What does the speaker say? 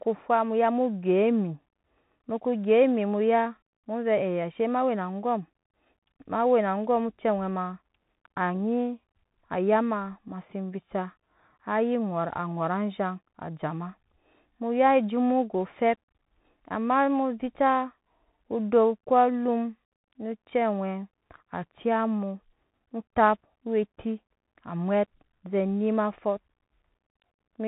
ko fwa mu ya mu gye emi muko fwa mu ya mu gye emi mu ko gye emi mu vɛ ash e ma we na angom ma we na angom ocɛ owɛ ma anyi ayama mase vica aye ŋot agɔɔt azzhaaŋ ajama muya ejut mu ego fɛp ama mu odop ko alum no ocɛ awɛ mu a ciya mu otapowe eti a mwɛt zɛ nim afot mu